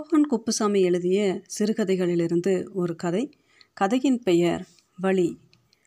சோகன் குப்புசாமி எழுதிய சிறுகதைகளிலிருந்து ஒரு கதை கதையின் பெயர் வழி